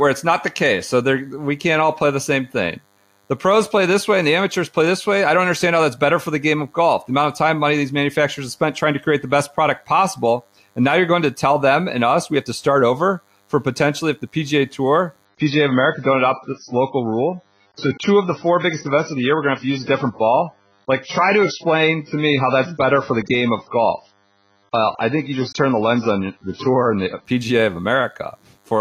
where it's not the case, so we can't all play the same thing. The pros play this way and the amateurs play this way. I don't understand how that's better for the game of golf. The amount of time, money these manufacturers have spent trying to create the best product possible. And now you're going to tell them and us we have to start over for potentially if the PGA Tour, PGA of America don't adopt this local rule. So, two of the four biggest events of the year, we're going to have to use a different ball. Like, try to explain to me how that's mm-hmm. better for the game of golf. Well, I think you just turn the lens on the tour and the PGA of America for